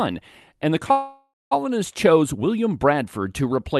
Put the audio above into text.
and the colonists chose William Bradford to replace